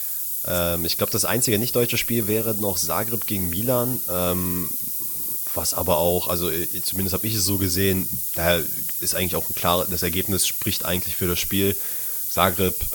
Ähm, ich glaube, das einzige nicht deutsche Spiel wäre noch Zagreb gegen Milan. Ähm, was aber auch, also äh, zumindest habe ich es so gesehen, daher ist eigentlich auch ein klares, das Ergebnis spricht eigentlich für das Spiel. Zagreb